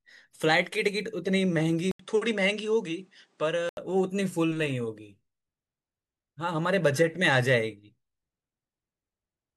flight की ticket उतनी महंगी थोड़ी महंगी होगी पर अ, वो उतनी फुल नहीं होगी हाँ हमारे बजट में आ जाएगी